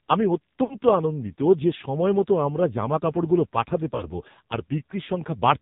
আমি অত্যন্ত আনন্দিত যে, সময় মতো আমরা জামাকাপড়গুলো পাঠাতে পারব আর বিক্রির সংখ্যা বাড়তে